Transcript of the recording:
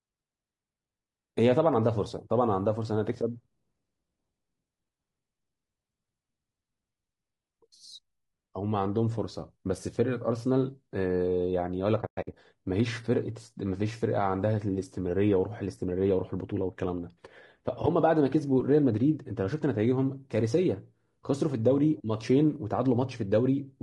هي طبعا عندها فرصه طبعا عندها فرصه انها تكسب هم عندهم فرصه بس فرقه ارسنال آه، يعني اقول لك على حاجه ماهيش فرقه مفيش فرقه عندها الاستمراريه وروح الاستمراريه وروح البطوله والكلام ده فهم بعد ما كسبوا ريال مدريد انت لو شفت نتائجهم كارثيه خسروا في الدوري ماتشين وتعادلوا ماتش في الدوري